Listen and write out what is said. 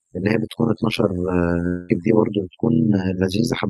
اللي هي بتكون 12 راكب دي برضو بتكون آه، لذيذة